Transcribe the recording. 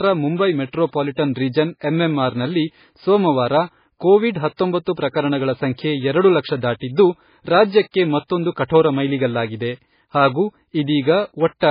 Mumbai metropolitan region MMR ನಲ್ಲಿ ಸೋಮವಾರ, Covid ಹತ್ತೊಂಬತ್ತು ಪ್ರಕರಣಗಳ ಸಂಖ್ಯೆ ಎರಡು ಲಕ್ಷ ದಾಟಿದ್ದು, ರಾಜ್ಯಕ್ಕೆ ಮತ್ತೊಂದು ಕಠೋರ ಮೈಲಿಗಲ್ಲಾಗಿದೆ ಹಾಗೂ ಇದೀಗ ಒಟ್ಟಾರೆ